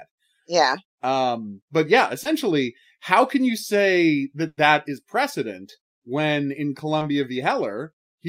Yeah. Um. But yeah, essentially, how can you say that that is precedent when in Columbia v. Heller he